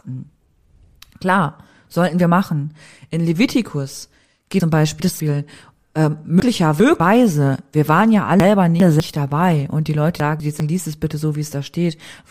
Klar, sollten wir machen. In Levitikus geht es zum Beispiel äh, möglicherweise, wir waren ja alle selber nicht dabei und die Leute, die sagen, lies es bitte so, wie es da steht,